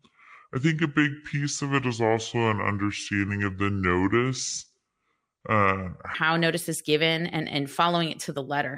i think a big piece of it is also an understanding of the notice and how notice is given and and following it to the letter